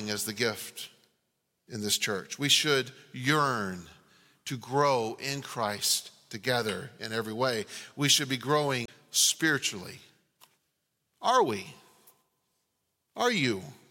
as the gift in this church? We should yearn to grow in Christ together in every way. We should be growing spiritually. Are we? Are you?